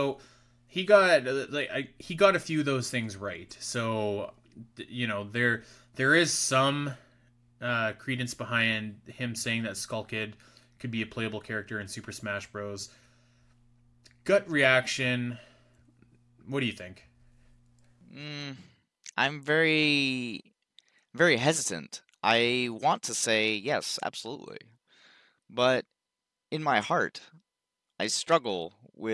so he got uh, like I, he got a few of those things right. So you know there there is some uh, credence behind him saying that Skull Kid could be a playable character in Super Smash Bros. Gut reaction what do you think? Mm, I'm very, very hesitant. I want to say yes, absolutely. But in my heart, I struggle